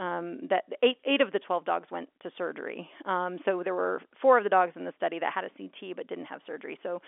Um, that eight eight of the twelve dogs went to surgery. Um, so there were four of the dogs in the study that had a CT but didn't have surgery. So